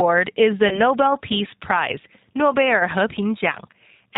award is the Nobel Peace Prize, 诺贝尔和平奖,